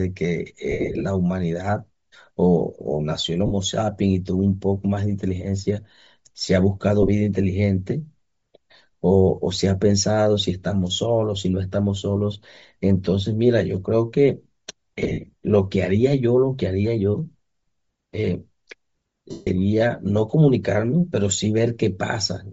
que eh, la humanidad o, o nació el Homo sapiens y tuvo un poco más de inteligencia, se ha buscado vida inteligente o, o se ha pensado si estamos solos, si no estamos solos. Entonces, mira, yo creo que eh, lo que haría yo, lo que haría yo, eh, sería no comunicarme, pero sí ver qué pasa.